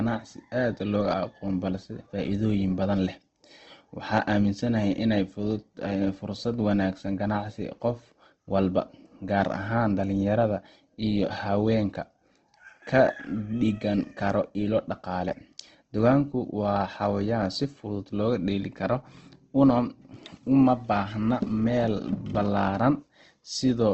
ganacsi aan aad loo aqoonin balse leh faa’iidooyin badan. Waxaan aaminsanahay in ay tahay fursad wanaagsan oo ganacsi oo qof walba, gaar ahaan dhalinyarada iyo haweenka, ka dhigan karo ilo dhaqaale. Doongadu waa xayawaan si fudud loo daryeeli karo, uma baahna meel ballaaran, sidoo